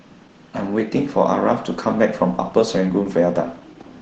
I Am waiting For Aarav to Come Back from Upper Serangoon Viaduct